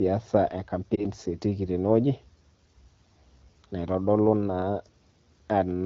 siasa e campaigns etiiki tene wueji eitodolu naa ena